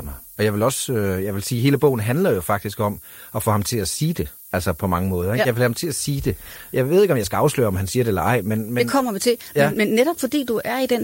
mig. Og jeg vil også, øh, jeg vil sige, hele bogen handler jo faktisk om at få ham til at sige det, altså på mange måder. Ikke? Ja. Jeg vil have ham til at sige det. Jeg ved ikke, om jeg skal afsløre, om han siger det eller ej, men... men det kommer vi til. Ja. Men, men netop fordi du er i den